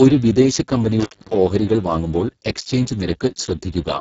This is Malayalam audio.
ഒരു വിദേശ കമ്പനിയുടെ ഓഹരികൾ വാങ്ങുമ്പോൾ എക്സ്ചേഞ്ച് നിരക്ക് ശ്രദ്ധിക്കുക.